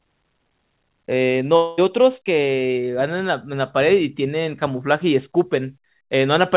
Eh, no, otros que andan en la, en la pared y tienen camuflaje y escupen. Eh, no han aparecido